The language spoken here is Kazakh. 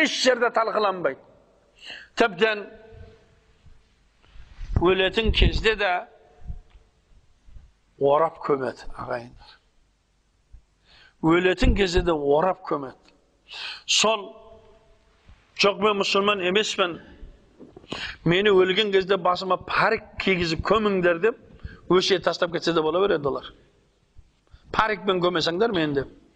еш жерде талқыланбайды тіптен өлетін кезде де орап көмеді ағайындар өлетін кезде де орап көмеді сол жоқ мен мұсылман емеспін мені өлген кезде басыма парик кигізіп көміңдер деп өсиет тастап кетсе де бола береді олар парикпен көмесеңдер мені деп